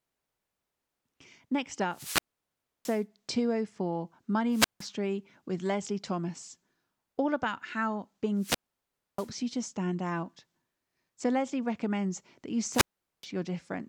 Next up 204 Money Mastery with Leslie Thomas, all about how being you to stand out so, Leslie recommends that you your difference